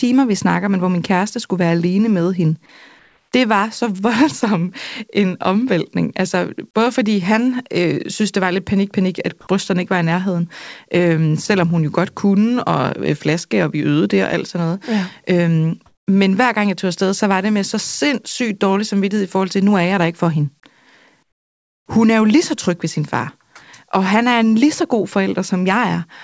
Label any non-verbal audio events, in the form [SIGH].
timer, vi snakker, men hvor min kæreste skulle være alene med hende det var så [LAUGHS] voldsom en omvæltning. Altså, både fordi han øh, synes, det var lidt panik-panik, at brysterne ikke var i nærheden, øh, selvom hun jo godt kunne, og øh, flaske, og vi øvede det og alt sådan noget. Ja. Øh, men hver gang jeg tog afsted, så var det med så sindssygt dårlig samvittighed i forhold til, nu er jeg der ikke for hende. Hun er jo lige så tryg ved sin far. Og han er en lige så god forælder, som jeg er,